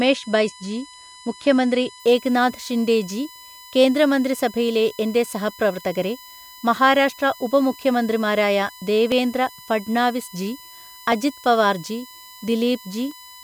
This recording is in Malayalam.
രമേഷ് ബൈസ് ജി, മുഖ്യമന്ത്രി ഏകനാഥ് ഷിൻഡേ ജി, കേന്ദ്രമന്ത്രിസഭയിലെ എന്റെ സഹപ്രവർത്തകരേ, മഹാരാഷ്ട്ര ഉപമുഖ്യമന്ത്രിമാരായ ദേവേന്ദ്ര ഫഡ്നാവിസ് ജി, അജിത് പവാർ ജി, ദിലീപ് ജി,